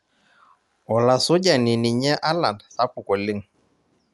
Olasujani ninye aland sapuk oleng'